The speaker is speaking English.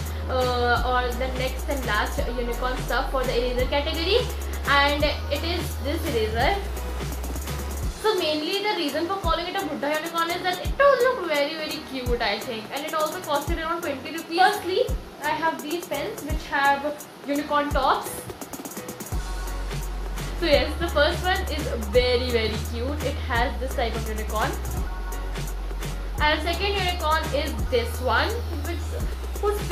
uh, or the next and last unicorn stuff for the eraser category, and it is this eraser so mainly the reason for calling it a buddha unicorn is that it does look very very cute i think and it also costed around 20 rupees firstly i have these pens which have unicorn tops so yes the first one is very very cute it has this type of unicorn and second unicorn is this one which whose